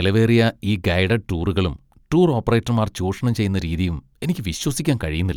ചെലവേറിയ ഈ ഗൈഡഡ് ടൂറുകളും. ടൂർ ഓപ്പറേറ്റർമാർ ചൂഷണം ചെയ്യുന്ന രീതിയും എനിക്ക് വിശ്വസിക്കാൻ കഴിയുന്നില്ല.